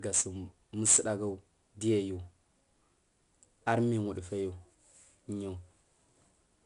gasu musdagu duyu ayu armiwuduyayu niyu